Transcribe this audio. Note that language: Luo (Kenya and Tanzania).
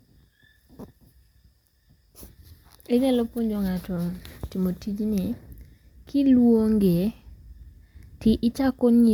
Inyalo puonjo ng'ato timo tijni kiluonge tichako